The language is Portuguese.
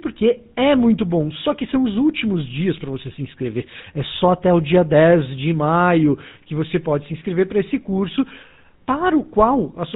porque é muito bom. Só que são os últimos dias para você se inscrever. É só até o dia 10 de maio que você pode se inscrever para esse curso, para o qual